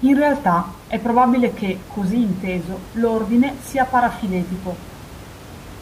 In realtà è probabile che, così inteso, l'ordine sia parafiletico.